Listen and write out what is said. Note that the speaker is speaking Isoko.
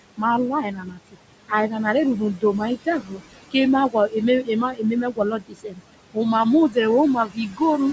aye nana o reho unu dhe omai edeovo ho keme keme me gwolo dhese na omamu ode owoma vi igoru